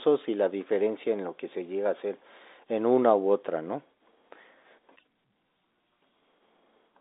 y la diferencia en lo que se llega a hacer en una u otra, ¿no?